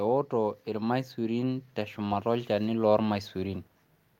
ewoto ilmasurin teshumata olchani loolmaisurin